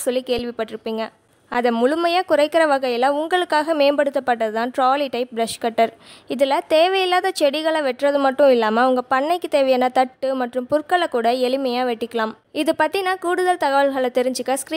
சொல்லி கேள்விப்பட்டிருப்பீங்க அதை முழுமையாக குறைக்கிற வகையில் உங்களுக்காக மேம்படுத்தப்பட்டது தான் ட்ராலி டைப் ப்ரஷ் கட்டர் இதில் தேவையில்லாத செடிகளை வெட்டுறது மட்டும் இல்லாமல் உங்கள் பண்ணைக்கு தேவையான தட்டு மற்றும் புற்களை கூட எளிமையாக வெட்டிக்கலாம் இது பற்றின கூடுதல் தகவல்களை தெரிஞ்சுக்க